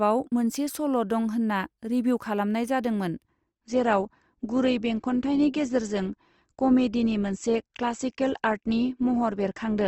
मोनसे सल' दं होनना रिभिउ खालामनाय जादोंमोन, जेराव गुरै बेंखनथायनि गेजेरजों कमेडीनि मोनसे क्लासिकेल आर्टनि महर बेरखांदों।